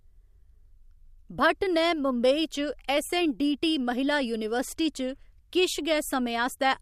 भट्ट ने मुंबई च ऐस्सऐन्नडीटी महिला यूनीवर्सिटी च किश गै समें आस्तै